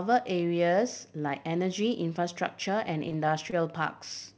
cover areas like energy infrastructure and industrial parks